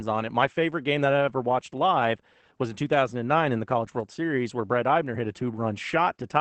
on it. My favorite game that I've ever watched live was in 2009 in the College World Series where Brett Eibner hit a two-run shot to tie